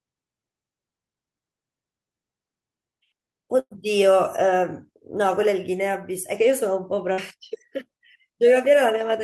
Oddio, ehm, no, quella è il Guinea-Bissau. È che io sono un po' brava. Geografia era la mia materia